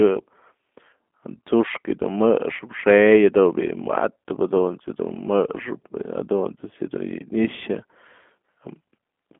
tsu'uxkë yë du mjë'ëxep xë'ëy jadun bi'i wa'atap jadunt's yë dun mjë'ëxep jadunt's dun ya'a ni'ixa.